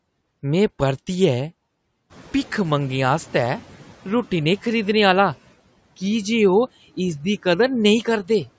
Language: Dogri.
में परतियै भिक्खमंगें आस्तै रुट्टी नेईं खरीदने आह्‌ला की जे ओह् इसदी कदर नेईं करदे ।